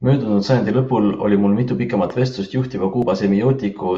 Möödunud sajandi lõpul oli mul mitu pikemat vestlust juhtiva Kuuba semiootiku